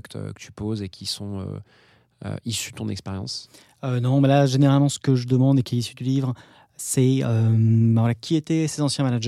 que tu poses et qui sont issues de ton expérience Non, mais là, généralement, ce que je demande et qui est issu du livre, c'est bah qui étaient ces anciens managers